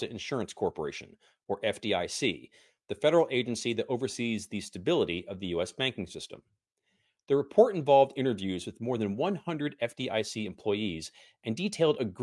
Insurance Corporation, or FDIC, the federal agency that oversees the stability of the U.S. banking system. The report involved interviews with more than 100 FDIC employees and detailed a